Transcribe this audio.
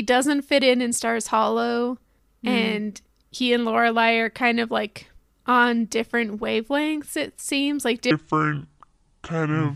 doesn't fit in in Stars Hollow mm. and he and Lorelai are kind of like on different wavelengths it seems like different kind of